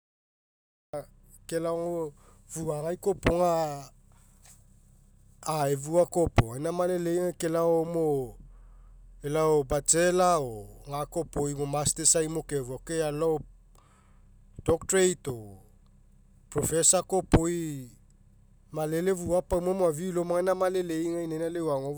malelega kelao aga fuagai kopoga aga ae fua kopoga. Gaina maleleie aga kelao mo bachelor or gakopoi mo masters ai mo kefua. Ke alolao doctorate or professor kon iopoi, malele fua pauma malafi'i lama auga gaina malelei aga inaina. Lau eu agofa'a